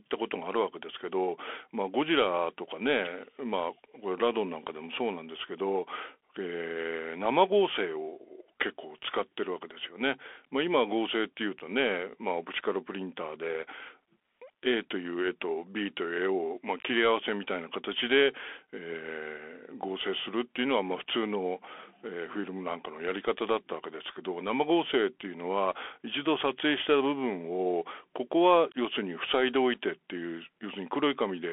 ったことがあるわけですけど、まあ、ゴジラとかね、まあ、これラドンなんかでもそうなんですけど、えー、生合成を結構使ってるわけですよね。まあ、今合成っていうとね、まあ、オプチカルプリンターで A という絵と B という絵を、まあ、切り合わせみたいな形で、えー、合成するっていうのは、まあ、普通の、えー、フィルムなんかのやり方だったわけですけど生合成っていうのは一度撮影した部分をここは要するに塞いでおいてっていう要するに黒い紙